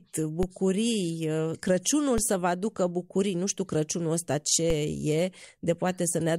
bucurii, Crăciunul să vă aducă bucurii, nu știu Crăciunul ăsta ce e, de poate să ne